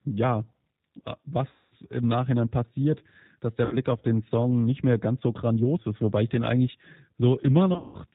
ja, was ist im Nachhinein passiert, dass der Blick auf den Song nicht mehr ganz so grandios ist, wobei ich den eigentlich so immer noch